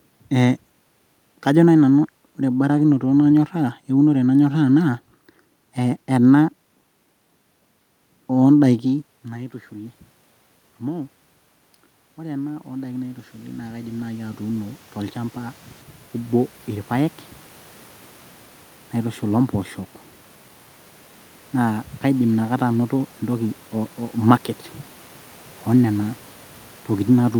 Ee kajo naaji Nanu ebarakinoto nanyorraa eunore nanyorraa naa aa ena oodaiki naitushuli, amu ore ena oo daiki naitushuli naa kaidim naaji atuuno tolchampa obo irpaek, naitushul ompooshok, naa kaidim Ina Kata anoto entoki emaket oo Nena daiki natuuno.